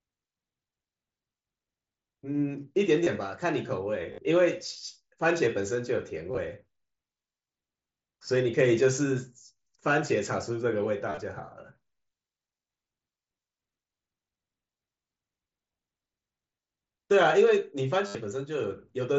嗯，一点点吧，看你口味，因为番茄本身就有甜味，所以你可以就是番茄炒出这个味道就好了。对啊，因为你番茄本身就有有的